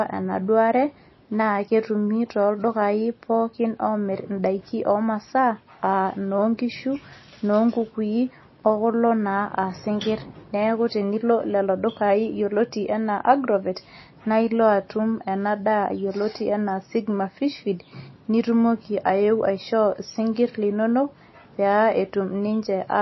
enaduare, na ketumi toldukai pookin omir idaiki omasaa, ah noonkishu, noonkukui, okulo naa asinkir. Neeku tenilo lelo dukai yioloti enaa agrovet, na ilo atum ena daa yioloti enaa sigma fishfeed, nitumoki aeu aishoo isinkirr linonok, pea etum ninche